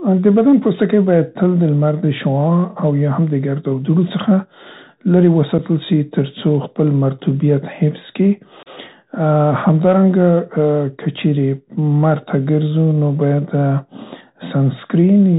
د بدن پوستکی باید تل د لمر د شاع او یاهم ګرد او دوړو څخه لیرې وساتل سي تر څو خپل مرطوبیت حفظ کي، ا، ه همدارنګه که چیرې مر ته ګرځو نو باید د سنسکرین